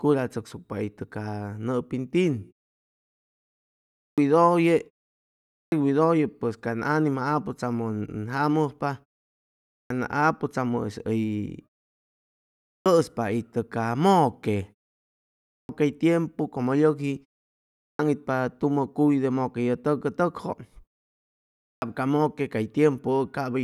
curachʉcsucpa itʉ ca nʉpin tin, widʉye chec widʉye pues ca ʉn anima aputzamʉ ʉn jamʉjpa can aputzamʉ'is hʉy cʉspa itʉ ca ca mʉque te mʉque hʉy tiempu como yʉji aŋitpa tumʉ cuy de mʉque ye tʉk cʉtʉkjʉ cap ca mʉque cay tiempu cap hʉy